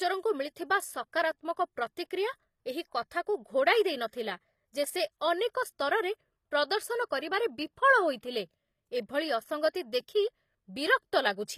ମ୍ୟାନେଜରଙ୍କୁ ମିଳିଥିବା ସକାରାତ୍ମକ ପ୍ରତିକ୍ରିୟା ଏହି କଥାକୁ ଘୋଡ଼ାଇ ଦେଇନଥିଲା ଯେ ସେ ଅନେକ ସ୍ତରରେ ପ୍ରଦର୍ଶନ କରିବାରେ ବିଫଳ ହୋଇଥିଲେ। ଏଭଳି ଅସଙ୍ଗତି ଦେଖି ବିରକ୍ତ ଲାଗୁଛି।